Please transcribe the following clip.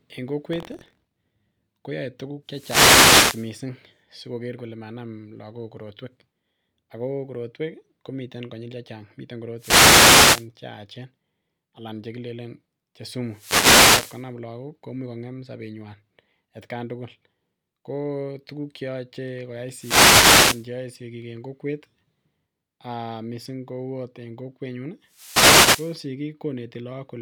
en kokwet ih koyoe tuguk chechang kot missing sikoker kole manam lakok korotwek ako korotwek ih komiten konyil chechang. Miten korotwek choton cheyachen anan chekilenen che sumu che ngotko nam lakok komuche kong'em sobetnywan atkan tugul ko tuguk cheyoche koyai sigik ih anan cheyoe sigik en kokwet um missing kou ot en kokwetnyun ih ko sigik koneti lakok